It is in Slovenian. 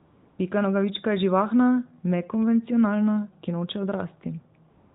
Pika Nogavička je živahna, nekonvencionalna, ki noče odrasti.